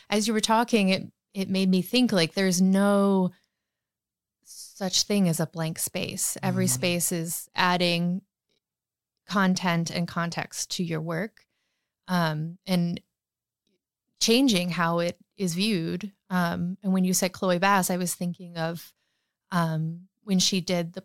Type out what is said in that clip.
as you were talking it it made me think like there's no such thing as a blank space every mm-hmm. space is adding content and context to your work um, and changing how it is viewed. Um, and when you said Chloe Bass, I was thinking of um, when she did the